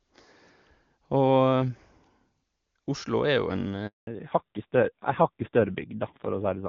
Og Oslo er jo en hakket størr ei hakket størret bygd, da, for å si det